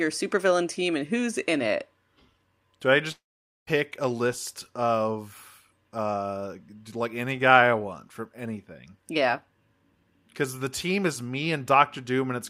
your supervillain team and who's in it? Do I just pick a list of uh like any guy I want from anything? Yeah. Cause the team is me and Doctor Doom and it's